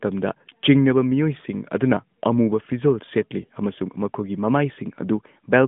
ꯃꯇꯝꯗ ꯆꯤꯡꯅꯕ ꯃꯤꯑꯣꯏꯁꯤꯡ ꯑꯗꯨꯅ ꯑꯃꯨꯕ ꯐꯤꯖꯣꯜ ꯁꯦꯠꯂꯤ ꯑꯃꯁꯨꯡ ꯃꯈꯣꯏꯒꯤ ꯃꯃꯥꯏꯁꯤꯡ ꯑꯗꯨ